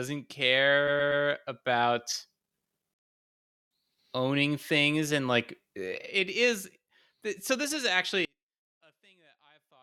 doesn't care about owning things and like it is so this is actually a thing that I've thought